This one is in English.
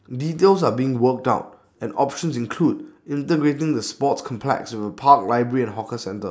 details are being worked out and options include integrating the sports complex with A park library and hawker centre